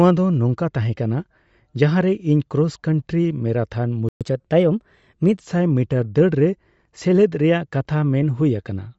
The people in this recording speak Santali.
ᱫᱚ ᱱᱚᱝᱠᱟ ᱛᱟᱸᱦᱮ ᱠᱟᱱᱟ ᱡᱟᱸᱦᱟᱨᱮ ᱤᱧ ᱠᱨᱚᱥᱼᱠᱟᱱᱴᱨᱤ ᱢᱮᱨᱟᱛᱷᱚᱱ ᱢᱩᱪᱟᱹᱫ ᱛᱟᱭᱚᱢ ᱢᱤᱛᱥᱟᱭ ᱢᱤᱴᱟᱨ ᱫᱟᱹᱲᱨᱮ ᱥᱮᱞᱮᱫ ᱨᱮᱭᱟᱜ ᱠᱟᱛᱷᱟ ᱢᱮᱱ ᱦᱩᱭ ᱟᱠᱟᱱᱟ ᱾